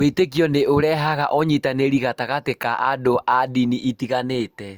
Wĩtĩkio nĩ ũrehaga ũnyitanĩri gatagatĩ ka andũ a ndini itiganĩte.